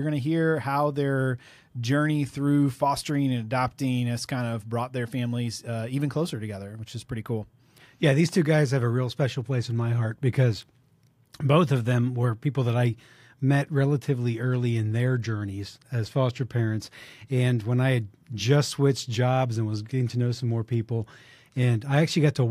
going to hear how their journey through fostering and adopting has kind of brought their families uh, even closer together, which is pretty cool. Yeah, these two guys have a real special place in my heart because both of them were people that I met relatively early in their journeys as foster parents. And when I had just switched jobs and was getting to know some more people, and I actually got to